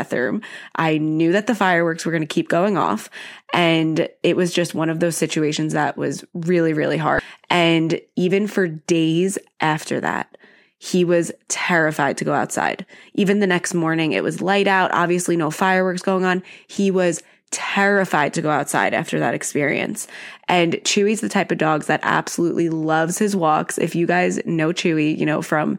bathroom. I knew that the fireworks were going to keep going off. And it was just one of those situations that was really, really hard. And even for days after that, he was terrified to go outside. Even the next morning, it was light out, obviously, no fireworks going on. He was terrified to go outside after that experience. And Chewy's the type of dogs that absolutely loves his walks. If you guys know Chewy, you know, from